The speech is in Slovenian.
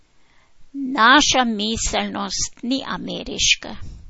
Naša miselnost ni ameriška.